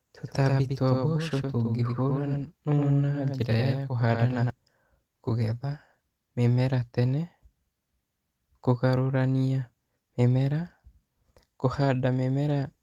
Tũtambi twa mboco tũngĩhuranwo na njĩra ya kũhanda na kũgetha mĩmera tene, kũgarũrania mĩmera, kũhanda mĩmera